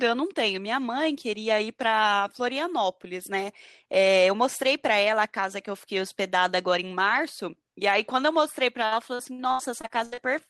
eu não tenho. Minha mãe queria ir para Florianópolis, né? É, eu mostrei para ela a casa que eu fiquei hospedada agora em março. E aí, quando eu mostrei para ela, ela falou assim: Nossa, essa casa é